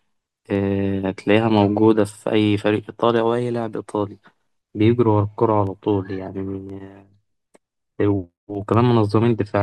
اه هتلاقيها موجودة في اي فريق ايطالي او اي لاعب ايطالي بيجروا ورا الكرة على طول يعني آه، وكمان منظمين